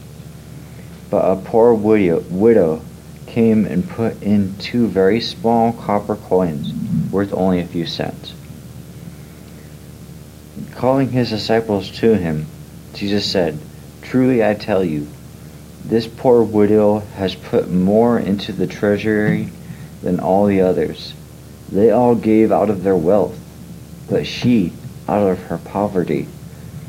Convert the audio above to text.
But a poor widow came and put in two very small copper coins worth only a few cents. Calling his disciples to him, Jesus said, Truly I tell you, this poor widow has put more into the treasury than all the others. They all gave out of their wealth, but she, out of her poverty,